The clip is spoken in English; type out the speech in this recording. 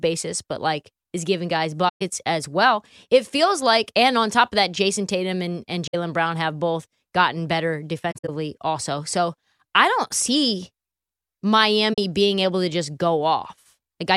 basis, but like is giving guys buckets as well. It feels like, and on top of that, Jayson Tatum and, and Jaylen Brown have both gotten better defensively also. So I don't see Miami being able to just go off. Like I